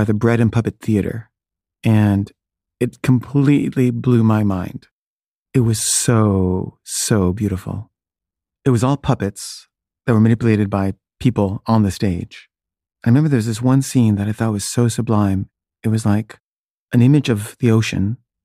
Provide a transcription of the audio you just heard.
the Bread and Puppet Theater, and it completely blew my mind. It was so, so beautiful. It was all puppets that were manipulated by people on the stage. I remember there was this one scene that I thought was so sublime. It was like an image of the ocean,